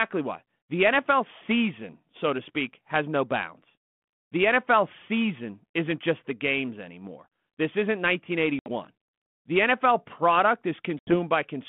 why. The NFL season, so to speak, has no bounds. The NFL season isn't just the games anymore. This isn't 1981. The NFL product is consumed by